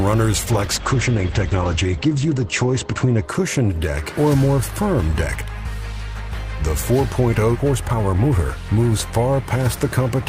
Runner's Flex cushioning technology gives you the choice between a cushioned deck or a more firm deck 4.0 horsepower motor moves far past the competition